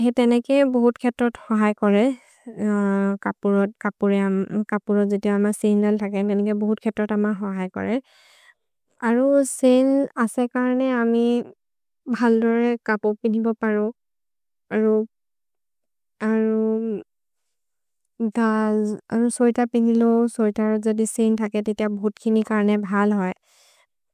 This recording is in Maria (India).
हेते नेके बहुत् खेतोथ् हो है कोरे। कपुर, कपुर जोदि अम सेने धले थके नेके बहुत् खेतोथ् अम हो है कोरे। अरो सेने अस कर्ने अमि भल्दोरे कपु पिनु ब परो। अरो, अरो, गाज्, अरो स्वेअतेर् पिनुलो स्वेअतेर् जोदि सेने थके नेके बहुत् खिनि कर्ने भल् होइ।